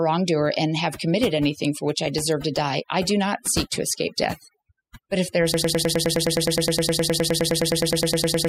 wrongdoer and have committed anything for which I deserve to die, I do not seek to escape death. But if there is